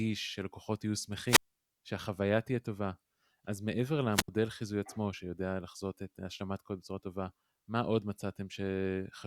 נגיש, שלקוחות יהיו שמחים, שהחוויה תהיה טובה. אז מעבר למודל חיזוי עצמו, שיודע לחזות את השלמת קוד בצורה טובה, מה עוד מצאתם שחשוב